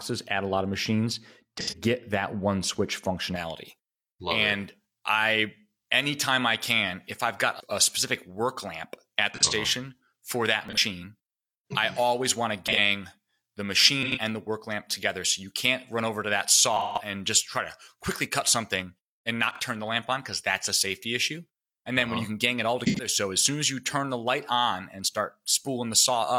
add a lot of machines to get that one switch functionality. Love and it. I anytime I can, if I've got a specific work lamp at the uh-huh. station for that machine, I always want to gang the machine and the work lamp together. So you can't run over to that saw and just try to quickly cut something and not turn the lamp on because that's a safety issue. And then uh-huh. when you can gang it all together, so as soon as you turn the light on and start spooling the saw